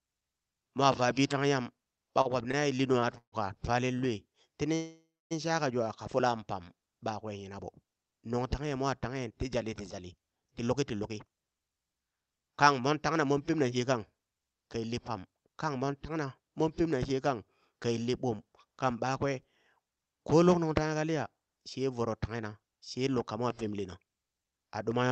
mwa faabi tanghe nyam ɓa kpab ne a yilli nungha tuka a twalen lue, tining shaka jwa ka folan pam, ɓakwe yinaɓo, nung tanghe mo tanghe ti jali ti jali ti luki ti luki kang mon tangna mon pem na she kang, ka yilli pam, kang mon tangna mon pemna she kang ka yilli ɓum, kan ɓakwe ko luk nuŋ tanghe kaliya she voro tanghe na she lukka mo pemlena a duma nwa